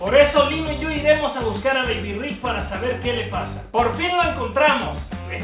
Por eso Lino y yo iremos a buscar a Baby Rick para saber qué le pasa. Por fin lo encontramos. Está